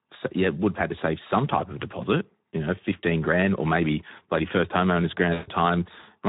So, yeah, would have had to save some type of deposit, you know, 15 grand or maybe bloody first homeowner's grant time. Might